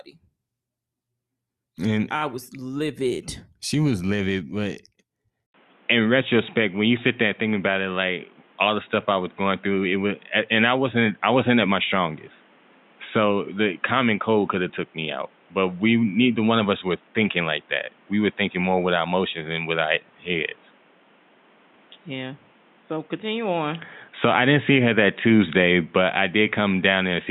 And I was livid. She was livid, but in retrospect, when you sit there thinking about it, like all the stuff I was going through, it was, and I wasn't, I wasn't at my strongest. So the common cold could have took me out. But we neither one of us were thinking like that. We were thinking more with our emotions than with our heads. Yeah. So continue on. So I didn't see her that Tuesday, but I did come down there and see